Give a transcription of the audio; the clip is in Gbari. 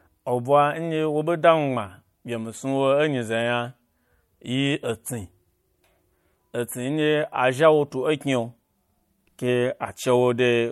Ebwa nɗye wo ɓe dami gbma ɗye mi snu wo ẻ nyize yna, yi etsni, etsni nɗye a jawo tu ekni’o ke a chewo de